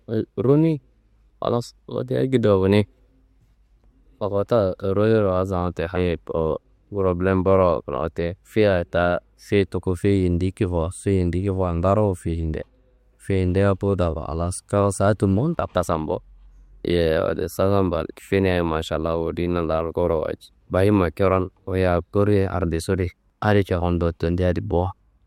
ronei. Halas wote akedo awone rowota royeiro walsan wote hayi awone ko problem boro walkuno. Wote feyea ta feye tuku feye yindi kifowo, feye yindi kifuwa ndaruwu feye yindiya feye yindiya kuduwa halas coro saa tullon ta kasambo. Yowo sasamban feyeniya Mašallawu woliyina larro nguwuro walca. Bahimma coron wuyi aa kowuruniya ardisudi adi coron do tendi adi bo,